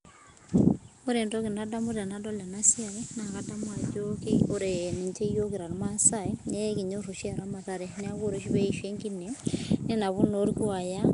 Ore entoki nadamu tenadol ena siai naa eramatare amu ore peeissho enkine ninap orkuo